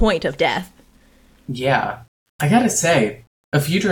point of death. Yeah. I gotta say, a future